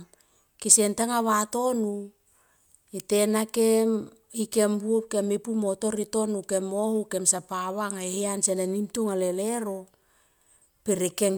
kese tanga vatono e tena kem mo ho kem sapa va nga e hian sene nim to ale leuro per e kem